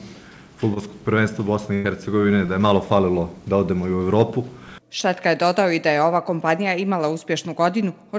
futbolskog prvenstva Bosne i Hercegovine, da je malo falilo da odemo i u Evropu. Šetka je dodao i da je ova kompanija imala uspješnu godinu, o